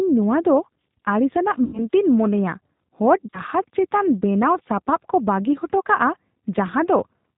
ᱱᱚᱶᱟ ᱫᱚ ᱟᱹᱲᱤᱥ ᱟᱱᱟᱜ ᱢᱮᱱᱛᱮᱧ ᱢᱚᱱᱮᱭᱟ ᱦᱚᱲ ᱰᱟᱦᱟᱨ ᱪᱮᱛᱟᱱ ᱵᱮᱱᱟᱣ ᱥᱟᱯᱟᱵ ᱠᱚ ᱵᱟᱹᱜᱤ ᱦᱚᱴᱚ ᱠᱟᱜᱼᱟ ᱡᱟᱦᱟ ᱫᱚ